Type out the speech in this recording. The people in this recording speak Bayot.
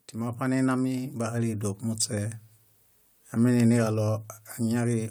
Timi waṗaneinami buhale ídoṗ, muśe amiiniġaɭo añaġi